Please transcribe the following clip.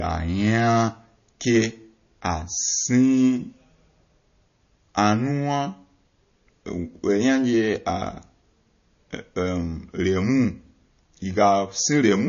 yna ke a sni yna ndye a em remo, a sni remo